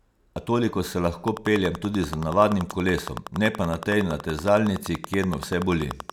A toliko se lahko peljem tudi z navadnim kolesom, ne pa na tej natezalnici, kjer me vse boli.